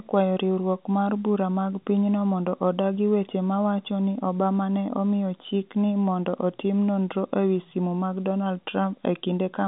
osekwayo riwruok mar bura mag pinyno mondo odagi weche mawacho ni Obama ne omiyo chik ni mondo otim nonro ewi simu mag Donald Trump e kinde